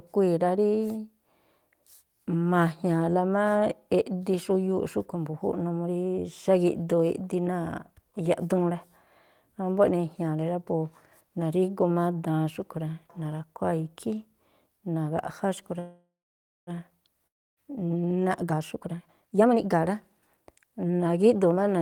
ni̱ru̱kuii̱ rá, rí ma̱jña̱a̱la má eꞌdi xuyuu̱ꞌ xúꞌkhui̱ mbu̱júúꞌ numuu rí xági̱ꞌdoo eꞌdi náa̱ꞌ yaꞌduun rá. Wámbóꞌ ne̱jña̱a̱le rá po na̱rígu má daan xúꞌkhui̱ rá, na̱ra̱khuáa̱ ikhí nagaꞌjá xkui̱ rá. Naꞌga̱a̱ xúꞌkhui̱ rá, yáá mú niꞌga̱a̱ rá, na̱gíꞌdu̱u̱ má